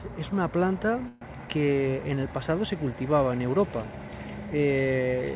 es una planta que en el pasado se cultivaba en Europa. Eh,